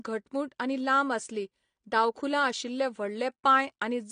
घटमूट आनी लांब आसली, दावखुलां आशिल्ले व्हडले पांय आनी